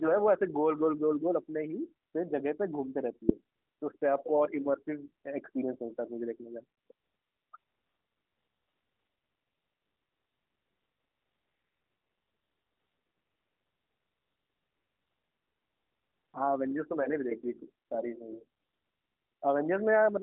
जो है वो ऐसे गोल गोल गोल गोल अपने ही से जगह पे घूमते रहती है तो उससे आपको और इमर्सिव एक्सपीरियंस मिलता है मुझे देखने का हाँ अवेंजर्स तो मैंने भी देखी है सारी मूवी अवेंजर्स में यार